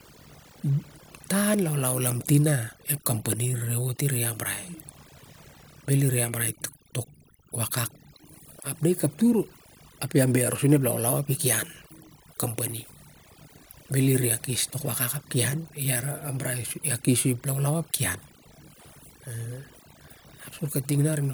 Tau laulau lantin na ep company i re wot i ambrai bel i re ambrai tok wakak ap na i kaptur ap i aber sa onep balau ap i ki au company bel i re akas tok wakak ap ki an ma i akes ep laulau ap ki au tok wakak ap ki an ma i akes ep laulau ap ki an ap sui kating a rin